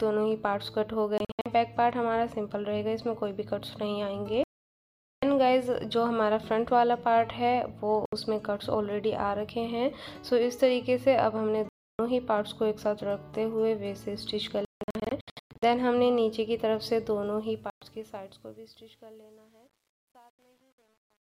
दोनों ही parts cut हो गए हैं बैक पार्ट हमारा सिंपल रहेगा इसमें कोई भी कट्स नहीं आएंगे देन गाइज जो हमारा फ्रंट वाला पार्ट है वो उसमें कट्स ऑलरेडी आ रखे हैं सो so, इस तरीके से अब हमने दोनों ही पार्ट्स को एक साथ रखते हुए वैसे स्टिच कर लेना है देन हमने नीचे की तरफ से दोनों ही पार्ट्स की साइड्स को भी स्टिच कर लेना है साथ में ही दोनों पार्ट्स